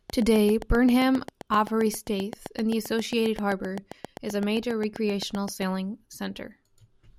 Today Burnham Overy Staithe, and the associated harbour, is a major recreational sailing centre.